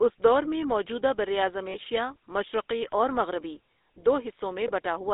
اس دور میں موجودہ بر اعظم ایشیا مشرقی اور مغربی دو حصوں میں بٹا ہوا